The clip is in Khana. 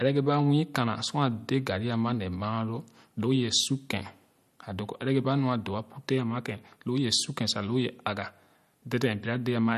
Egereba nwii kanasu a dē garri ama ne maalo loo ye su kèn a doo kɔ egere ba nu a doo aputèh ama kèn loo ye su ken sa loo ye aga dedèn bora dɛɛ ama